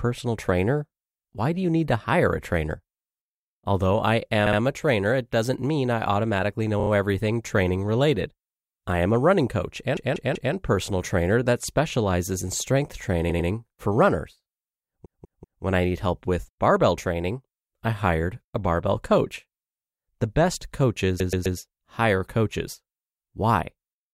personal trainer? Why do you need to hire a trainer? Although I am a trainer, it doesn't mean I automatically know everything training related. I am a running coach and personal trainer that specializes in strength training for runners. When I need help with barbell training, I hired a barbell coach. The best coaches hire coaches. Why?